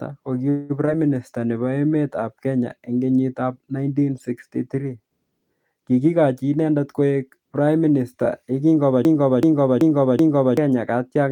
ko ki prime minister nebo emetab Kenya eng kenyit ap nineteen sixty three. Kikikochi inendet koek prime minister yekingoba Kenya